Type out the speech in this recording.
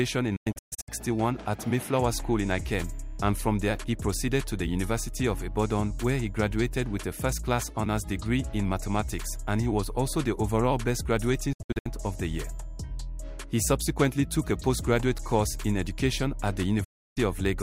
in 1961 at Mayflower School in Ikenne, and from there he proceeded to the University of Ibadan where he graduated with a first-class honors degree in mathematics and he was also the overall best graduating student of the year. He subsequently took a postgraduate course in education at the University of